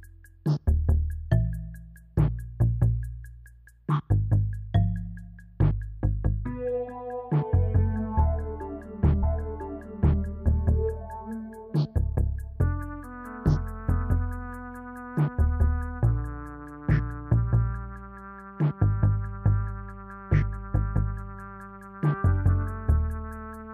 Thank you.